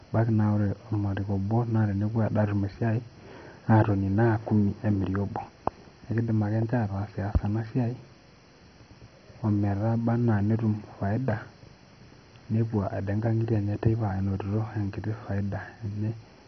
ebaki naa ore ormariko obo naa tenepuo ade atum esiai atoni naa kumi emiri obo ekidim ake inche ataasiyas ena siai ometaba anaa netum faida nepuo ade inkang'itie teipa enotito enkiti faida enye